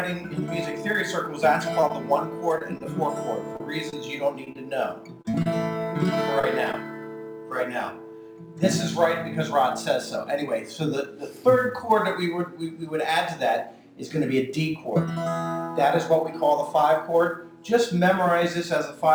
in music theory circles, that's called the one chord and the four chord for reasons you don't need to know for right now. For right now. This is right because Rod says so. Anyway, so the, the third chord that we would, we, we would add to that is going to be a D chord. That is what we call the five chord. Just memorize this as a five